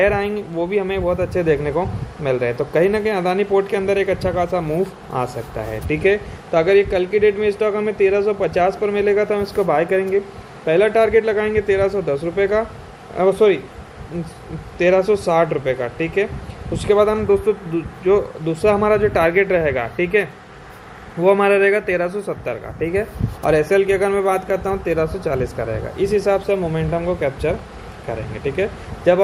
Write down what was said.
आएंगे वो भी हमें बहुत अच्छे देखने को मिल रहे हैं तो कहीं ना कहीं अदानी पोर्ट के अंदर एक अच्छा खासा मूव आ सकता है ठीक है तो अगर ये कल की डेट में स्टॉक हमें तेरह पर मिलेगा तो हम इसको बाय करेंगे पहला टारगेट लगाएंगे तेरह का सॉरी तेरह सौ साठ रुपये का ठीक है उसके बाद हम दोस्तों जो दूसरा हमारा जो टारगेट रहेगा ठीक है वो हमारा रहेगा तेरह सौ सत्तर का ठीक है और एस एल की अगर मैं बात करता हूँ तेरह सौ चालीस का रहेगा इस हिसाब से मोमेंटम को कैप्चर करेंगे ठीक है जब